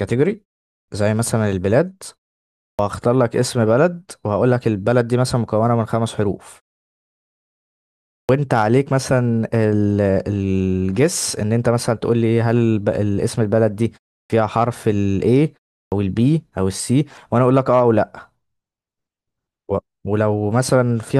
كاتيجوري زي مثلا البلاد وهختار لك اسم بلد وهقول لك البلد دي مثلا مكونة من خمس حروف وأنت عليك مثلا ال- الجس إن أنت مثلا تقول لي هل الب- الاسم البلد دي فيها حرف ال A أو ال B أو ال C وأنا أقول لك أه أو لأ و- ولو مثلا فيها